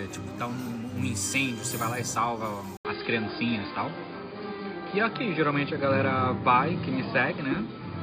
tipo, tá um, um incêndio, você vai lá e salva as criancinhas e tal. E aqui geralmente a galera vai, que me segue, né?